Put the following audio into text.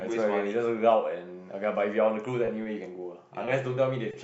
it's quite okay just log and okay lah if you're on the cruise anyway you can go unless don't tell me they